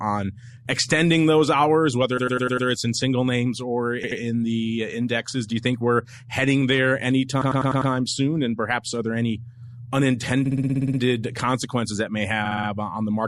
on extending those hours, whether it's in single names or in the indexes? Do you think we're heading there anytime soon? And perhaps are there any unintended consequences that may have on the